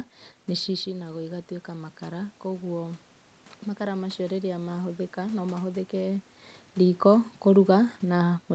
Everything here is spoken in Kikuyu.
nĩcicinagwo igatuĩka makara. Kuoguo makara macio rĩrĩa mahũthĩka no mahũthĩke riko kũruga, na